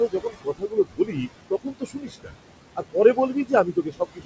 যখন কথাগুলো বলি তখন তো শুনিস না, আর পরে বলবি যে আমি তোকে সবকিছু